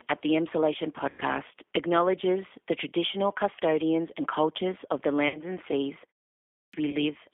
at the Emsolation podcast acknowledges the traditional custodians and cultures of the lands and seas we live